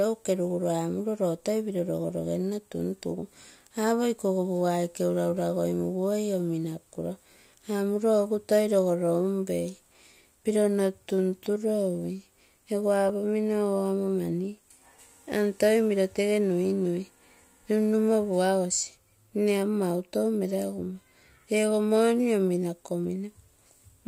iroua keruguro amuroo loo toi logo roge nno tuntugu apomino ikogo pogou aike ura uragoi nugaoi ominakuno amuroo egu toi nogoro un pei piroo nno tunturo eguu apomino oo amo mani egu toi miroo tege nuinui nun numo puagosi nne amo neauton meragumong ego reona, ominako minoo